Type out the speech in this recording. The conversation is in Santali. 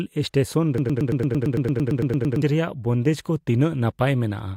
ᱥᱴᱮᱥᱚᱱ ᱨᱮᱭᱟᱜ ᱵᱚᱱᱫᱮᱡ ᱠᱚ ᱛᱤᱱᱟᱹᱜ ᱱᱟᱯᱟᱭ ᱢᱮᱱᱟᱜᱼᱟ?